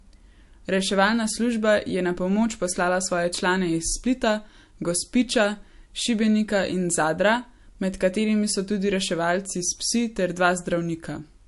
Reševalna služba je na pomoč poslala svoje člane iz Splita, Gospića, Šibenika in Zadra, med katerimi so tudi reševalci s psi ter dva zdravnika.